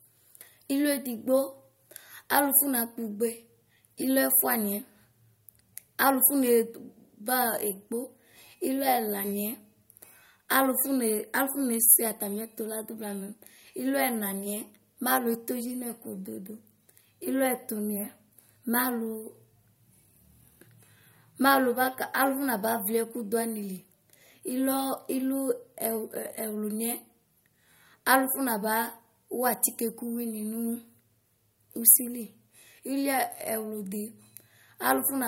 Iluedigbo alufuna kougbe, iluɛfuaniɛ alufune baekpo, ituɛlaniɛ alufune afuneseatamiɛtu ladu blamɛ, iluɛlamiɛ malutodzi nekududu, ileutane malumalu maka afsnaba obiskuduan li, ib ilueewlumie, alufunabaa watike kuwini nua waïli, iliswudi alufu